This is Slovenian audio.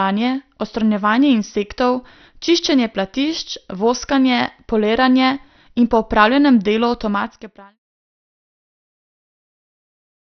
odstranjevanje insektov, čiščenje platišč, voskanje, poliranje in po opravljen delu avtomatske pralnice, še brisanje pragov ter steklenih